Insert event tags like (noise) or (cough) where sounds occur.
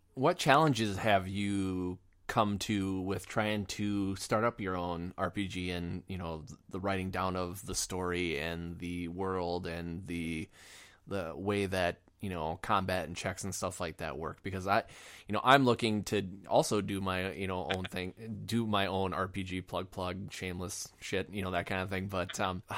what challenges have you come to with trying to start up your own RPG and you know the writing down of the story and the world and the the way that you know combat and checks and stuff like that work because i you know i'm looking to also do my you know own (laughs) thing do my own rpg plug plug shameless shit you know that kind of thing but um